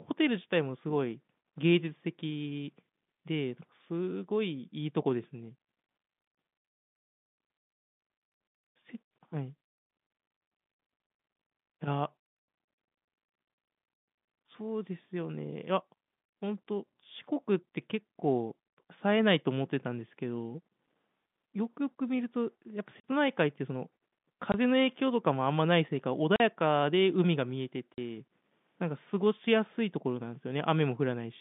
ホテル自体もすごい芸術的で、なんかすごいいいとこですね。せ、はい。いや、そうですよね。いや、本当四国って結構冴えないと思ってたんですけど、よくよく見ると、やっぱ瀬戸内海ってその風の影響とかもあんまないせいか、穏やかで海が見えてて、なんか過ごしやすいところなんですよね。雨も降らないし